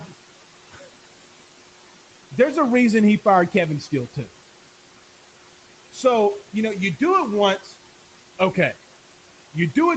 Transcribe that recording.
there's a reason he fired Kevin Steele too. So, you know, you do it once, okay. You do it